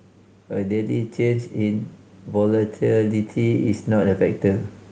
a daily change in volatility is not a factor